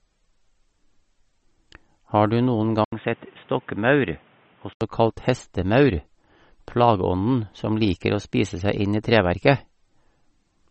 Har du noen gang sett stokkmaur , også kalt hestemaur , plageånden som liker å spise seg inn i treverket?